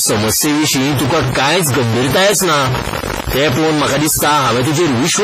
समस्येविशीं तुकां कांयच गंभीरतायच ना, तें पळोवन म्हाका दिसता हांवें तूजेर विस्वास